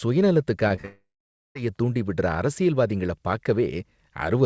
சுயநலத்துக்காக தூண்டிவிடுற அரசியல்வாதிங்கள பாக்கவே